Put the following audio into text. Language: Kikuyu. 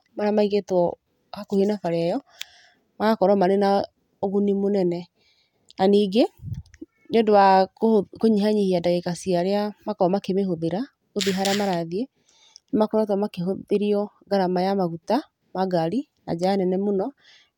marĩa maigĩtwo hakuhĩ na bara ĩyo, magakorwo marĩ na ũguni mũnene. Na ningĩ, nĩ ũndũ wa kũnyihanyihia ndagĩka cia arĩa makoragwo makĩmĩhũthĩra gũthiĩ harĩa marathiĩ nĩ makoretwo makĩhũthĩrio ngarama ya maguta ma ngari na njĩra nene mũno,